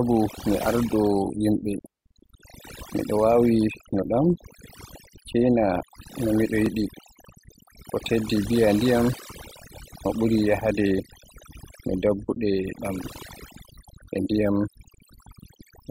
sabu mi arɗo yimɓe, miɗo waɗi no jam, kayna mo miɗo yiɗi, ko teddy bear ndiyam — mo ɓuri yahde, mo ɗaɓɓude ɗam e ndiyam